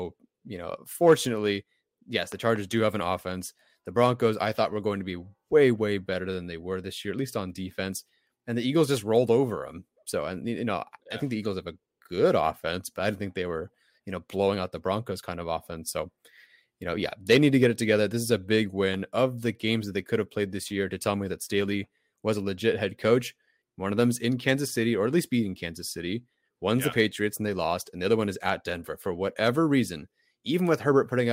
you know, fortunately, yes, the Chargers do have an offense. The Broncos, I thought, were going to be way, way better than they were this year, at least on defense. And the Eagles just rolled over them. So and you know, yeah. I think the Eagles have a good offense, but I didn't think they were, you know, blowing out the Broncos kind of offense. So, you know, yeah, they need to get it together. This is a big win of the games that they could have played this year to tell me that Staley was a legit head coach. One of them's in Kansas City, or at least beating Kansas City. One's yeah. the Patriots and they lost, and the other one is at Denver. For whatever reason, even with Herbert putting